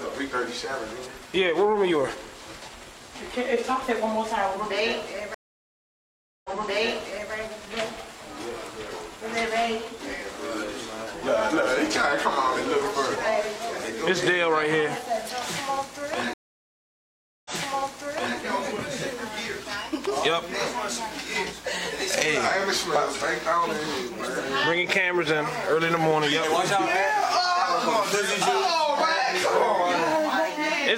yourself. 337, man. Yeah, what room are you in? It's talk that one more time. Eight, everybody. It's Dale right here. yep. Hey. Bringing cameras in early in the morning. Yep. Watch out, man. Oh, oh, man. Come on, It's